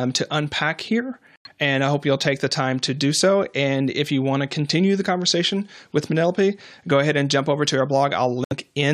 to unpack here. And I hope you'll take the time to do so. And if you want to continue the conversation with Penelope, go ahead and jump over to our blog. I'll link in